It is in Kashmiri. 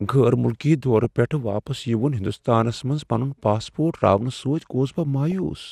غیر ملکی دورٕ پیٹھہٕ واپس یِوُن ہندستانس منز پنن پاسپورٹ راونہٕ ستۍ گوس بہٕ مایوٗس ۔